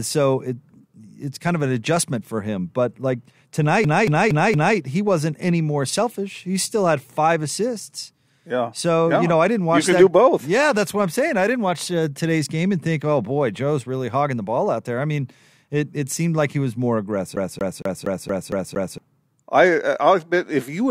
so it it's kind of an adjustment for him. But like tonight he wasn't any more selfish. He still had five assists. Yeah. So yeah. you know, I didn't watch. You could that. do both. Yeah, that's what I'm saying. I didn't watch uh, today's game and think, oh boy, Joe's really hogging the ball out there. I mean, it it seemed like he was more aggressive. I uh, I'll bet if you